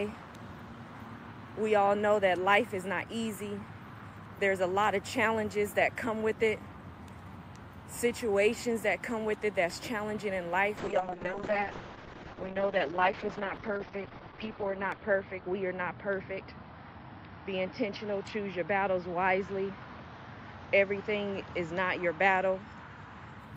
We all know that life is not easy. There's a lot of challenges that come with it situations that come with it that's challenging in life. We all know that. We know that life is not perfect. People are not perfect. We are not perfect. Be intentional. Choose your battles wisely. Everything is not your battle.